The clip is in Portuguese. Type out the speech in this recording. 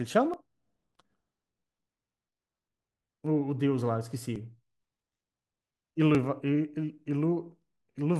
ele chama? O, o deus lá, eu esqueci. Iluva, I- I- Ilu,